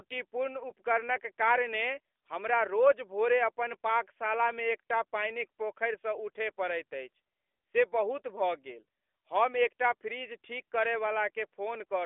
त्रुटिपूर्ण उपकरणक कारणेँ हमरा रोज भोरे अपन पाकशालामे एकटा पानिक पोखरिसँ उठय पड़ैत अछि से बहुत भऽ गेल! हम एकटा फ्रिज ठीक करयवलाकेँ फोन कऽ